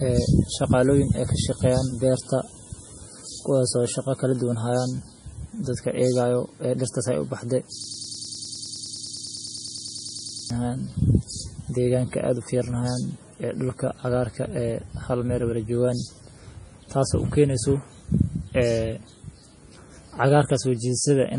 ee shaqaaloyin ee ka shaqeeyaan beerta. Kuwaaso shaqo keli duwan haayaan dadka eegayo ee dhirta sa eey u baxdey. haayaan deegaanka aad u fiirin haayaan ee dhulka cagaarka ee hal meel u isticmaalo, taasoo u keenayso ee cagaarka suujiisada